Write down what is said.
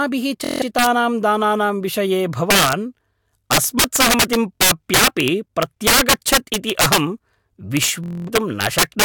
चर्चितानां दानानां विषये भवान् अस्मत्सहमतिं प्राप्यापि प्रत्यागच्छत् इति अहं विश्वसितुं न शक्नोमि।